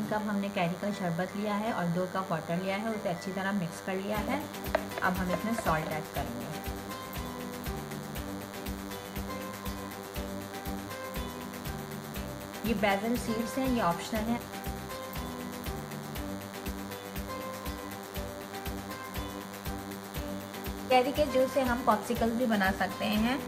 cup हमने carry का शरबत लिया है और दो कप वाटर लिया है उसे अच्छी तरह मिक्स कर लिया है अब हम इसमें सॉल्ट ऐड करेंगे ये बेजल सीड्स हैं ये ऑप्शनल है कैरी के जूस से हम पॉप्सिकल भी बना सकते हैं